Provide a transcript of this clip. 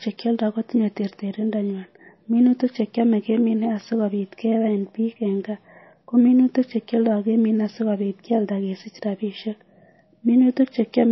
chekioldo kotinye terterindonywan, minutik chekiome kemine asiko biit kebaen biik en kaa ko minutik chekioldo kemine sikialda kesich rabishek minutik chekiome